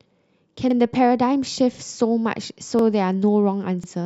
can the paradigm shift so much so there are no wrong answers